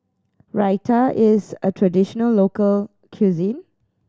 Raita is a traditional local cuisine